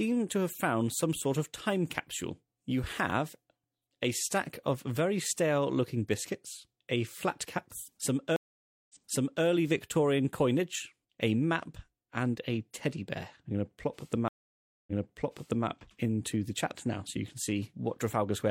seem to have found some sort of time capsule. You have a stack of very stale looking biscuits, a flat cap, some early Victorian coinage, a map, and a teddy bear. I'm going to plop the map into the chat now so you can see what Trafalgar Square